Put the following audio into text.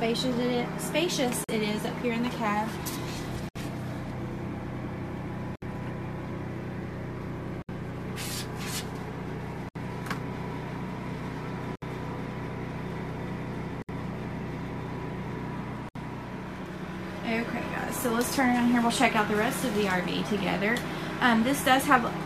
spacious it is, spacious it is up here in the cab. Okay guys, so let's turn around here. We'll check out the rest of the RV together. Um, this does have